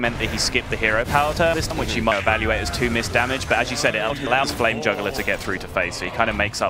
meant that he skipped the hero power this turn, which he you might know evaluate as two missed damage. But as you said, it allowed his Flame Juggler to get through to face, so he kind of makes up